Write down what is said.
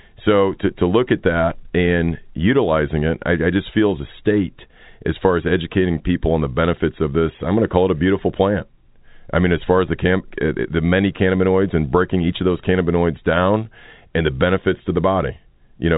So to, to look at that and utilizing it, I, I just feel as a state, as far as educating people on the benefits of this, I'm going to call it a beautiful plant. I mean, as far as the camp, uh, the many cannabinoids and breaking each of those cannabinoids down and the benefits to the body, you know,